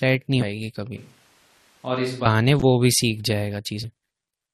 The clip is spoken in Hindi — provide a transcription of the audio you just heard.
सेट नहीं पाएगी कभी और इस बहाने वो भी सीख जाएगा चीज़ें